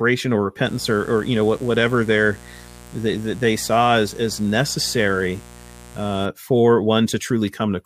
preparation or repentance or, or you know, what, whatever they, they saw as, as necessary uh, for one to truly come to